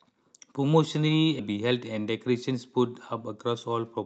promotional be held and decorations put up across all